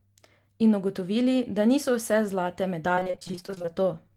In ugotovili, da niso vse zlate medalje čisto zlato.